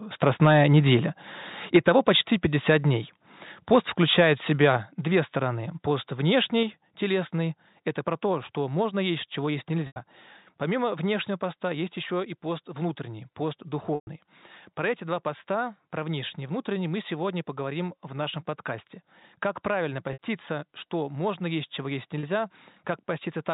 страстная неделя. Итого почти 50 дней. Пост включает в себя две стороны. Пост внешний, телесный – это про то, что можно есть, чего есть нельзя. Помимо внешнего поста есть еще и пост внутренний, пост духовный. Про эти два поста, про внешний и внутренний, мы сегодня поговорим в нашем подкасте. Как правильно поститься, что можно есть, чего есть нельзя, как поститься так,